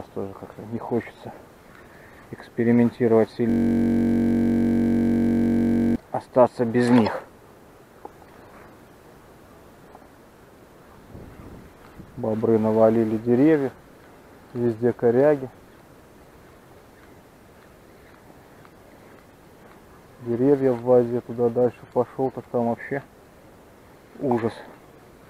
тоже как-то не хочется экспериментировать сильно остаться без них. Бобры навалили деревья, везде коряги. Деревья в вазе туда дальше пошел, так там вообще ужас.